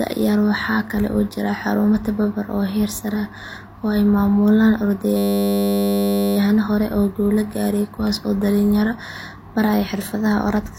da’ yar ah. Waxaa kale oo jira xarumo tababar oo heer sare ah oo ay maamulaan orodyahanno hore oo guulo gaaray kuwaas oo dhalinyarada baraya xirfadaha orodka